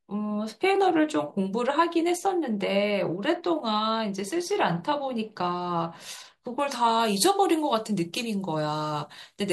음, 스페인어를 좀 공부를 하긴 했었는데 오랫동안 이제 쓰질 않다 보니까 그걸 다 잊어버린 것 같은 느낌인 거야. 근데